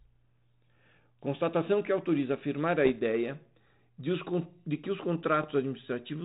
Constatação que autoriza afirmar a ideia de, os, de que os contratos administrativos